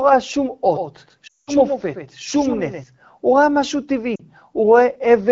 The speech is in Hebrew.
ראה שום אות, שום מופת, שום נס. הוא ראה משהו טבעי, הוא רואה אבן